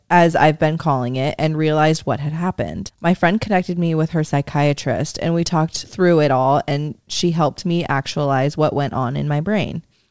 as I've been calling it, and realized what had happened. My friend connected me with her psychiatrist, and we talked through it all, and she helped me actualize what went on in my brain.